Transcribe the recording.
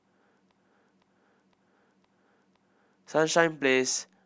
Sunshine Place